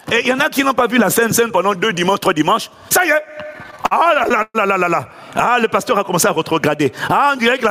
Et il y en a qui n'ont pas vu la Sainte Seine pendant deux dimanches, trois dimanches. Ça y est. Ah là là là là là là. Ah, le pasteur a commencé à retrograder. Ah, on dirait que la